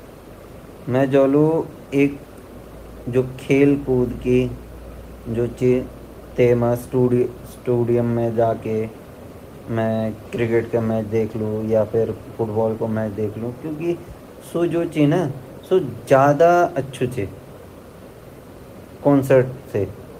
मी वन ता स्पोर्ट्स भी ठीक ची ार संगीत भी ठिक ची ता मैं अपरा स्वास्त्य हिसाब से देखोलू की मैं संगीत सम्हारो मा जांड ज़्यादा पसंद करोलु किलेकी अगर मै अपरा मन ते स्वास्त्य राखोलू ता मैं अपरा शरीर ते भी ज़रूर राखोलू ता येगा वैन मी संगीत ते चूज़े करोलु।